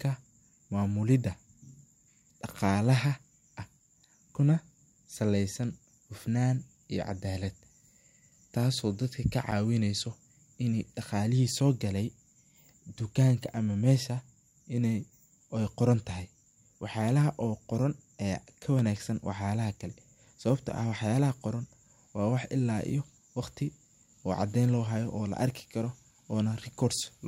mamulida daqaalaha ah kuna saleeysan hufnaan iyo cadaalad, taas oo dadka kacawineysa in daqaalihi soo gale tukanka ama meesha inaay qoran tahay, wax yaabaha qoran ayaa ka wanagsan wax yaabaha kale sababta oo ah wax yaabaha qoran waa wax ilaa iyo waqti uu cadeen loo haayo oo la arki arko oona records